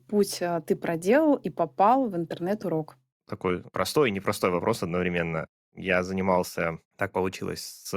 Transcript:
путь э, ты проделал и попал в интернет-урок? Такой простой и непростой вопрос одновременно. Я занимался, так получилось, с